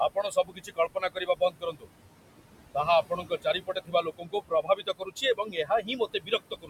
ଆପଣ ସବୁକିଛି କଳ୍ପନା କରିବା ବନ୍ଦ କରନ୍ତୁ। ତାହା ଆପଣଙ୍କ ଚାରିପଟେ ଥିବା ଲୋକଙ୍କୁ ପ୍ରଭାବିତ କରୁଛି ଏବଂ ଏହା ହିଁ ମୋତେ ବିରକ୍ତ